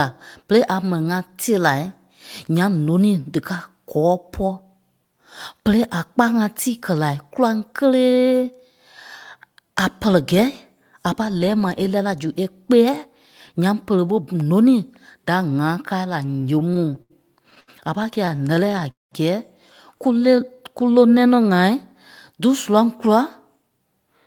la, Berei a mɛni ŋá tee lai ǹyaŋ nônii díkaa gɔ́ɔ pɔ́. Berei a paŋá tii kɛ lai kóraŋ kélee a pɛlɛ gɛ̂i a pâi lɛɛi ma é lɛ́ɛ la zu é pɛ́ɛ ǹyaŋ bere ɓé nônii da ŋâ kâai la ǹyee mu. À pâi kɛ́i a ǹɛ́lɛɛ a gɛ́ɛ kú lé- kú lóŋ nɛno ŋai dí surɔ̂ŋ kula